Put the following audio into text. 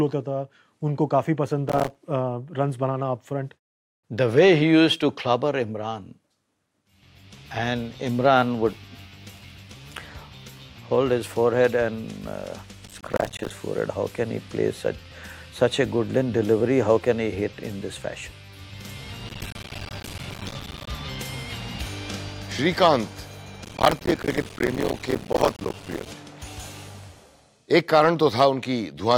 होता था उनको काफ़ी पसंद था रन्स बनाना up front the way he use to clobber Imran and Imran would hold his forehead and uh, scratch his forehead. How can he play such such a good lin delivery? How can he hit in this fashion? Srikkanth भारतीय cricket प्रेमियों के बहुत लोकप्रिय थे एक कारण तो था उनकी